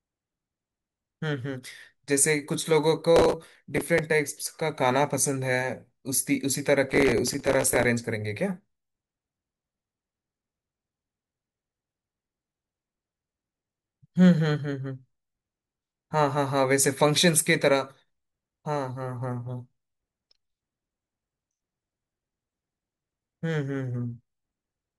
हम्म हम्म जैसे कुछ लोगों को डिफरेंट टाइप्स का खाना पसंद है उसी उसी तरह के उसी तरह से अरेंज करेंगे क्या हम्म हम्म हम्म हम्म हाँ हाँ हाँ वैसे फंक्शंस की तरह हाँ हाँ हाँ हाँ हम्म हम्म हम्म